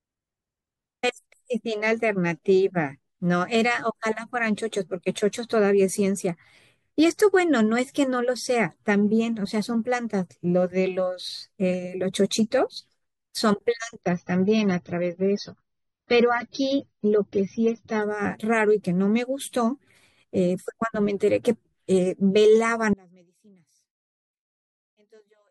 y sin alternativa. No, era, ojalá fueran chochos, porque chochos todavía es ciencia Y esto, bueno, no es que no lo sea, también, o sea, son plantas. Lo de los, eh, los chochitos son plantas también a través de eso. Pero aquí lo que sí estaba raro y que no me gustó eh, fue cuando me enteré que eh, velaban